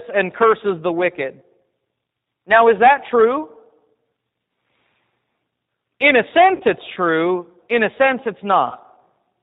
and curses the wicked. Now, is that true? In a sense, it's true. In a sense, it's not.